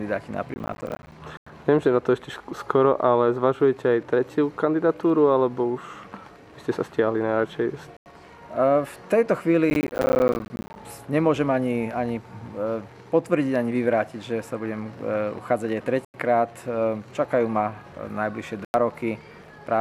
kandidáti na primátora. Viem, že na to ešte skoro, ale zvažujete aj tretiu kandidatúru, alebo už ste sa stiahli najradšej E, v tejto chvíli e, nemôžem ani, ani e, potvrdiť ani vyvrátiť, že sa budem uchádzať aj tretíkrát. Čakajú ma najbližšie dva roky